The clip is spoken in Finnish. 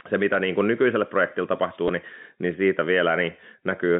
Se, mitä niin kun nykyiselle projektilla tapahtuu, niin, niin siitä vielä niin näkyy